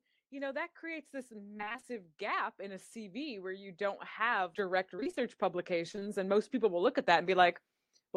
you know, that creates this massive gap in a CV where you don't have direct research publications. And most people will look at that and be like,